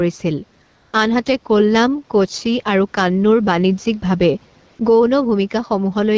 কৰিছিল, আনহাতে কোল্লাম, কোচি আৰু কান্নুৰ বাণিজ্যিকভাৱে গৌণ ভূমিকাসমূহলৈকে